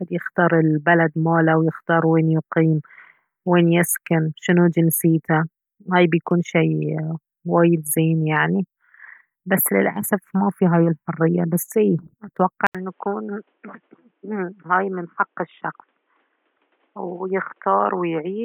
يختار البلد ماله ويختار وين يقيم وين يسكن شنو جنسيته هاي بيكون شيء وايد زين يعني بس للأسف ما في هاي الحرية بس ايه أتوقع أنه يكون هاي من حق الشخص ويختار ويعيش